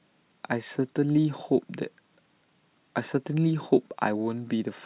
I certainly hope that I certainly hope I won't be the